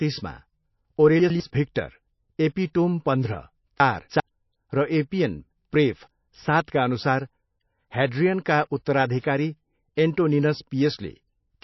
अठतिसमा, Aurelius Victor, Epitome पन्ध्र, चार, र एपियन, प्रेफ, सातका अनुसार, ह्याड्रियनका उत्तराधिकारी एन्टोनिनस पियसले